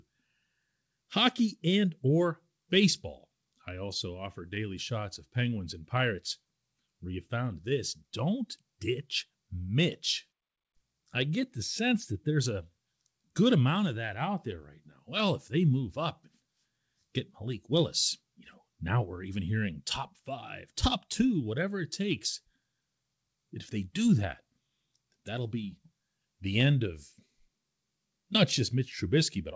hockey and or baseball. I also offer daily shots of Penguins and Pirates. Where you found this, don't ditch Mitch. I get the sense that there's a good amount of that out there right now. Well, if they move up and get Malik Willis, you know, now we're even hearing top five, top two, whatever it takes. If they do that, that'll be the end of not just Mitch Trubisky, but